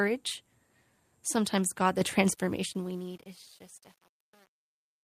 courage. Sometimes God the transformation we need is just to have courage to be